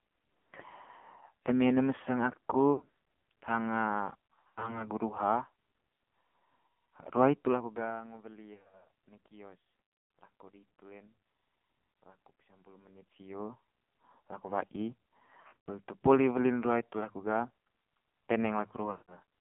eme one meseng aku hang hang agu ruha ruha hitu laku gah ngo weli one kios lako di hitu le'n, lako pisampulu menit sio lako wa'i poli hitu poli weli'n ruha hitu laku gah teneng laku ruha gah.